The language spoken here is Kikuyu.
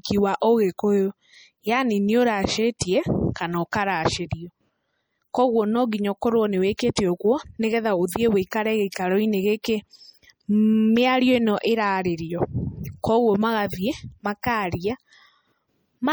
wa ũgĩkũyũ, yani nĩ ũracĩtie kana ũkaracĩrio. Koguo no nginya ũkorwo nĩ wĩkĩte ũguo, nĩgetha ũthiĩ ũikare gĩikaro-inĩ gĩkĩ mĩario-ĩno ĩrarĩrio, koguo magathiĩ makaria.